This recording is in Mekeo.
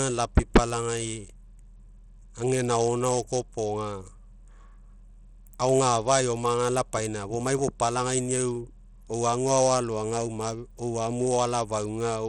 lapipa lagai, ega naonao koa opoga, a'o ga'afa eomaga, lapaina fomai fopalagaininau, ouago agao ou amu agao alafauga,